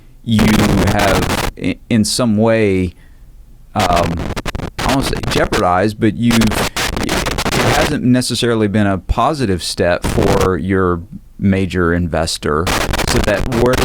you have in some way, um, I won't say jeopardized, but you've it hasn't necessarily been a positive step for your major investor. So that where does